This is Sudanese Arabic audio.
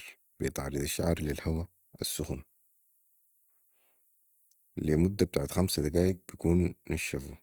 بي تعريض الشعر لي الهواء السخن لي مده بتاعت خمسه دقايق بكون نشف